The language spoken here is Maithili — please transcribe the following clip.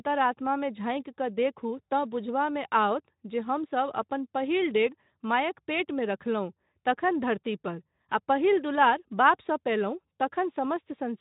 अन्तरात्मामे झाँकि कऽ देखू तँ बुझबामे आओत जे हमसब अपन पहिल डेग मायक पेटमे रखलहुँ तखन धरती पर आ पहिल दुलार बापसँ पयलहुँ तखन समस्त